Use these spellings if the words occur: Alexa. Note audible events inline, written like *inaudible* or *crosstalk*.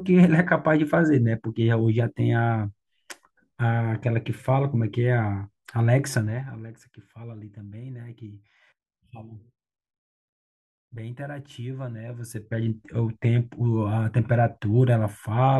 que *laughs* ele é capaz de fazer, né? Porque já- hoje já tem a, a aquela que fala, como é que é? A Alexa, né? A Alexa que fala ali também, né? Que Bem interativa, né? Você pede o tempo, a temperatura, ela fala,